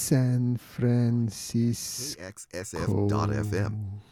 San Francisco.